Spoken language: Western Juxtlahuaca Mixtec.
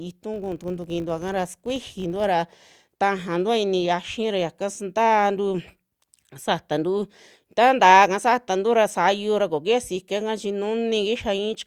itu ku'u tuku kintuaka ra sikuijintua ra tajantua i'ini xiayi ra yaka satantu satantu, ta ntaaka satantu ra sayura kokixa sikiaka chi nuni kixa i'i